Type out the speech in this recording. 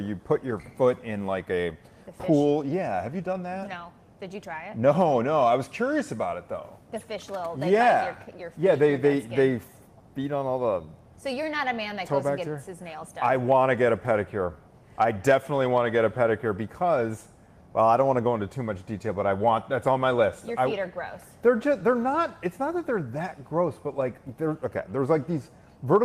you put your foot in like a pool. Yeah, have you done that? No. Did you try it? No, no. I was curious about it though. The fish little. yeah. Your, your yeah, they they they beat on all the. So you're not a man that goes and gets his nails done. I want to get a pedicure. I definitely want to get a pedicure because well, I don't want to go into too much detail, but I want that's on my list. Your feet I, are gross. They're just they're not. It's not that they're that gross, but like they're okay. There's like these vertical